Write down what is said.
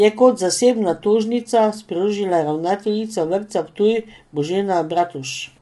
je kot zasebna tožnica sprožila ravnateljica Vrtca Ptuj Božena Bratuž.